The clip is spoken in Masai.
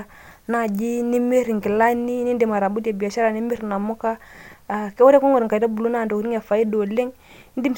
naaji nimirr inkilani , inamuka ore piing'or inkaitubulu naa intokiti'ng e faida oleng indim